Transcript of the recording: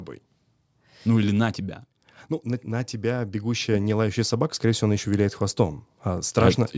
тобой. Ну или на тебя. Ну, на, на тебя бегущая, не лающая собака, скорее всего, она еще виляет хвостом. А страшно, это, а